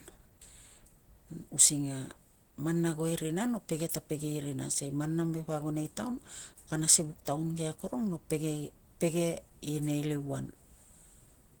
Using man na ago e rina no pege ta pege i rina, sikei man namepa ago nei taon kana si vuk taun ke akorong no pege i liuan